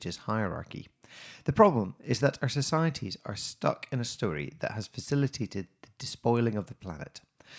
hierarchy. The problem is that our societies are stuck in a story that has facilitated the despoiling of the planet.